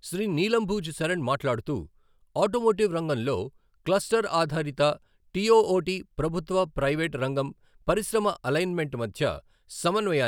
శ్రీ నీలంబూజ్ శరణ్ మాట్లాడుతూ, ఆటోమోటివ్ రంగంలో క్లస్టర్ ఆధారిత టి ఒఓటి ప్రభుత్వ, ప్రైవేట్ రంగం, పరిశ్రమ అలైన్ మెంట్ మధ్య సమన్వయానికి